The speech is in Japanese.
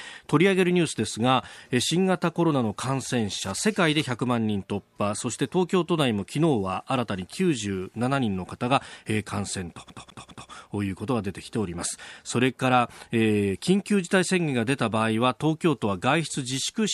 取り上げるニュースですが、えー、新型コロナの感染者、世界で100万人突破、そして東京都内も昨日は新たに97人の方が、えー、感染ということが出てきております。それから、えー、緊急事態宣言が出た場合は、東京都は外出自粛指